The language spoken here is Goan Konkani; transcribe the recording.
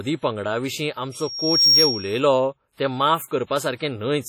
पंगडाविशीं आमचो कोच जें उलयलो तें माफ करपासारकें न्हयच.